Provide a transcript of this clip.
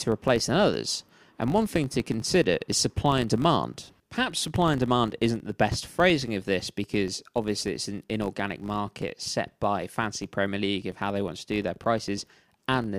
to replace than others. And one thing to consider is supply and demand. Perhaps supply and demand isn't the best phrasing of this because obviously it's an inorganic market set by Fantasy Premier League of how they want to do their prices and their